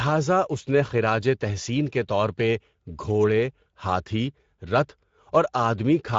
لہٰذا، اس نے خراج تحسین کے طور پہ گھوڑے، ہاتھی، رتھ اور آدمی